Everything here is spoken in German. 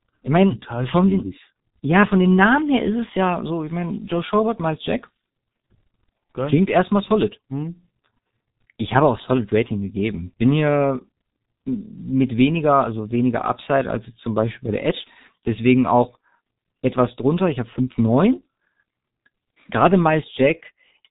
ich meine, von den, ja, von den Namen her ist es ja so, ich meine, Joe Schobert mal Jack. Geil. Klingt erstmal solid. Mhm. Ich habe auch solid Rating gegeben. Bin hier mit weniger, also weniger Upside als jetzt zum Beispiel bei der Edge. Deswegen auch etwas drunter. Ich habe 5,9. Gerade Miles Jack,